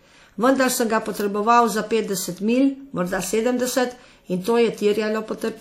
Vendar sem ga potreboval za petdeset milj, morda sedemdeset, in to je terjalo